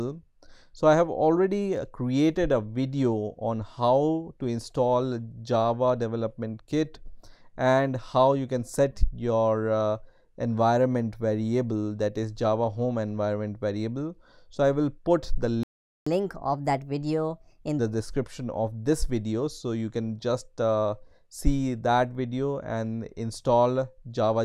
So I have already uh, created a video on how to install Java development kit and how you can set your uh, environment variable that is Java home environment variable. So I will put the link of that video in the description of this video so you can just uh, see that video and install Java